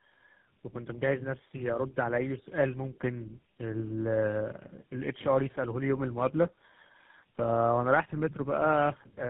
وكنت مجهز نفسي ارد على اي سؤال ممكن الاتش ار يساله لي يوم المقابله فانا رايح في المترو بقى